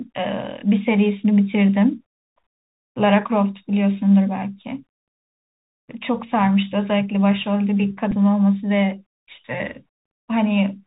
E, bir serisini bitirdim. Lara Croft biliyorsundur belki. Çok sarmıştı. Özellikle başrolde bir kadın olması ve işte hani